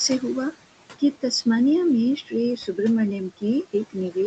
कैसे हुआ कि तस्मानिया में श्री सुब्रमण्यम की एक निवेश